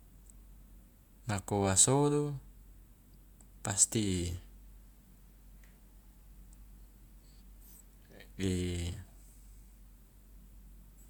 nako wa souru